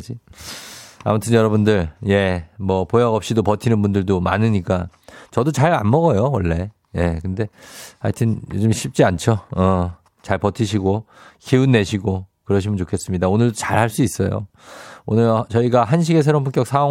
아무튼 여러분들, 예, 뭐, 보약 없이도 버티는 분들도 많으니까. 저도 잘 안 먹어요, 원래. 예, 근데 하여튼 요즘 쉽지 않죠. 어, 잘 버티시고, 기운 내시고, 그러시면 좋겠습니다. 오늘도 잘 할 수 있어요. 오늘 저희가 한식의 새로운 품격 상원원